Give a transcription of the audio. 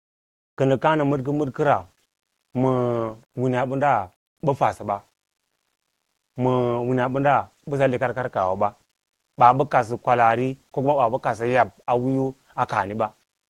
kana kas na madka madker ma winabarad ba fadawaba ma wins boda boss likar kaah a ba baa ba kaso kwalaari ko km aba ba kadsa yab a kaah nibs